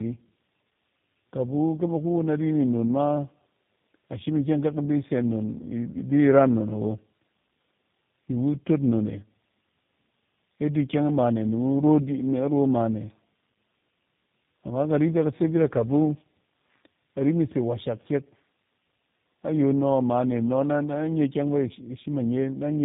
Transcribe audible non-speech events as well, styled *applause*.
Kabu kɛ ba ku won nari mi nnon ma ashim ikyɛng kak na bi sɛ nnon *hesitation* bi ran non awo. Ni wu tot nnone kea di kyɛng mane ne wu ro *hesitation* ne ro mane. Ama kari fɛ ka se vit akabu, kari me se washak kyɛk. ayo nɔ amaane nɔ nɛ nye kyɛng fɛ ash-ashim a nye, nɛ nye